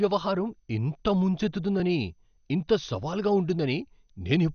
వ్యవహారం ఇంత ముంచెత్తుతుందని, ఇంత సవాలుగా ఉంటుందని నేను